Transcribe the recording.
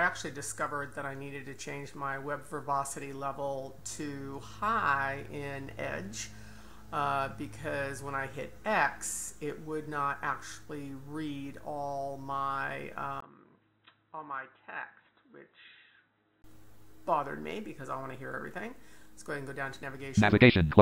actually discovered that I needed to change my web verbosity level to high in Edge uh, because when I hit X, it would not actually read all my um, all my text, which bothered me because I want to hear everything. Let's go ahead and go down to navigation. Navigation